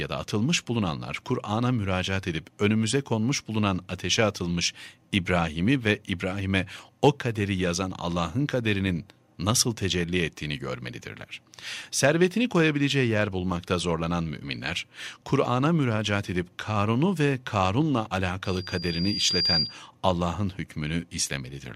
ya da atılmış bulunanlar Kur'an'a müracaat edip önümüze konmuş bulunan ateşe atılmış İbrahim'i ve İbrahim'e o kaderi yazan Allah'ın kaderinin nasıl tecelli ettiğini görmelidirler. Servetini koyabileceği yer bulmakta zorlanan müminler, Kur'an'a müracaat edip Karun'u ve Karun'la alakalı kaderini işleten Allah'ın hükmünü izlemelidirler.